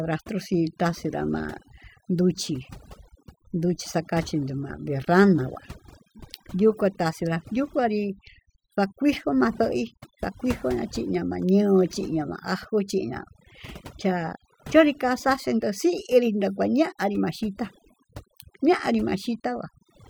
padrastro xii taxinrá ma'a nduchi nduchi xakaxí ndomami rana nguá yuu kué kaxtila yuu kuanrí xakuijo manjoí ndakuijo nachina mañii ñoo chiñama ajó chiña ka'a chonríka xaxhí inka xinrí nakuaña'a, nrí maxhitá ñanrí machitava